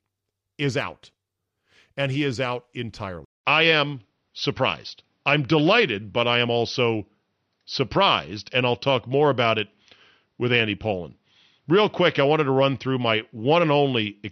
is out. And he is out entirely. I am surprised. I'm delighted, but I am also surprised, and I'll talk more about it with Andy Pollin. Real quick, I wanted to run through my one and only